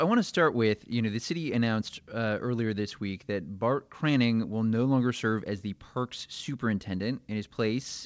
I want to start with you know the city announced uh, earlier this week that Bart Cranning will no longer serve as the parks superintendent. In his place,